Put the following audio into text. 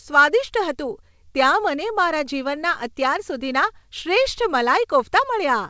સ્વાદિષ્ટ હતું. ત્યાં મને મારા જીવનના અત્યાર સુધીના શ્રેષ્ઠ મલાઈ કોફ્તા મળ્યા.